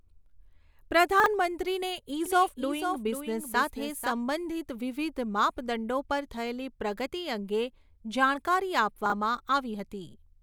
પ્રધાનમંત્રીને ease of doing business સાથે સંબંધિત વિવિધ માપદંડો પર થયેલી પ્રગતિ અંગે જાણકારી આપવામાં આવી હતી.